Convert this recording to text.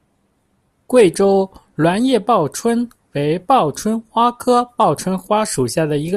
贵州卵叶报春为报春花科报春花属下的一个